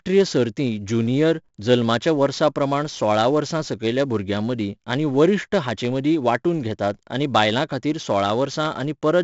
सर्तीं junior, जल्माच्या वर्सा प्रमाण सोळा वर्सां सकयल्या भुरग्यांमदीं आनी वरिश्ठ हांचेमदीं वांटून घेतात आनी बायलां खातीर सोळा वर्सां आनी परत